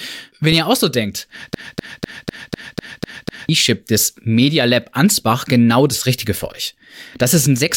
Wenn ihr auch so denkt, Traineeship des Media Lab Ansbach genau das Richtige für euch. Das ist ein